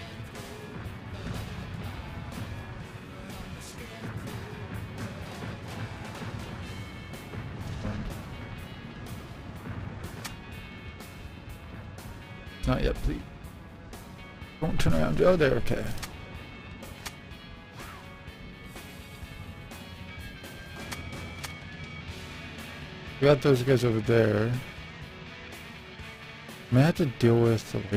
go oh, there? Okay. We got those guys over there. May I have to deal with